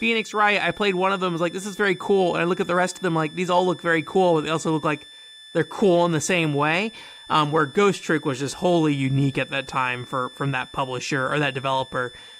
Phoenix Wright. I played one of them. I was like this is very cool, and I look at the rest of them like these all look very cool, but they also look like they're cool in the same way. Um, where Ghost Trick was just wholly unique at that time for from that publisher or that developer.